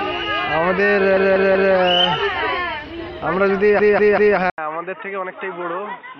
আমাদের আমরা যদি হ্যাঁ আমাদের থেকে অনেকটাই বড়